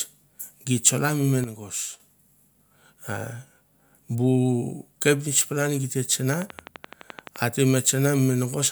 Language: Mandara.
gi tsola mi menagos a bu kepnets palan gi te tsana a te me tsana mi menagos